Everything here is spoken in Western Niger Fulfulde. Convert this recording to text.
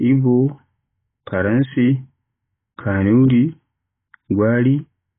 Igbo, Faranse, kanuri, gwari,